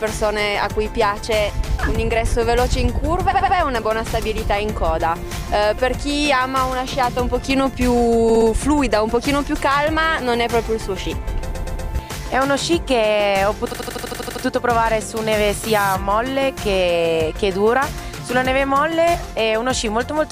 persone a cui piace un ingresso veloce in curva e una buona stabilità in coda. Eh, per chi ama una sciata un pochino più fluida, un pochino più calma, non è proprio il suo sci. È uno sci che ho potuto provare su neve sia molle che, che dura sulla neve molle è uno sci molto molto